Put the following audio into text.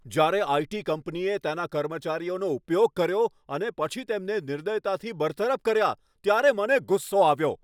જ્યારે આઇ.ટી. કંપનીએ તેના કર્મચારીઓનો ઉપયોગ કર્યો અને પછી તેમને નિર્દયતાથી બરતરફ કર્યા, ત્યારે મને ગુસ્સો આવ્યો.